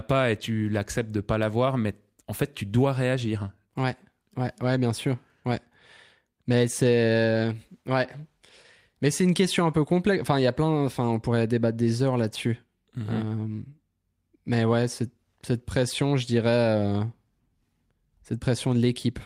pas et tu l'acceptes de pas l'avoir mais en fait tu dois réagir ouais ouais ouais bien sûr ouais mais c'est euh, ouais mais c'est une question un peu complexe enfin il y a plein enfin on pourrait débattre des heures là-dessus mm-hmm. euh... Mais ouais, cette, pression, je dirais. Euh, cette pression de l'équipe.